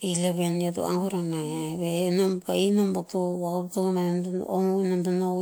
eleven. Eo to angoe rona yah veh eh nom va'ih nom a'buok to nom to no o-